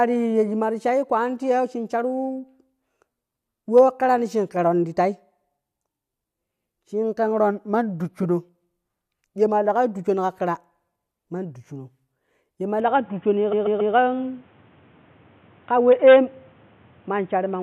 shari ye maji ta shai kwanu tiyau shin sharu wo kerani shin keron ti tai, shin kenron man dushuno, ye ma legain dushuni ka kira man dushuno ye ma lega dushuni ka-kawe emman shaari man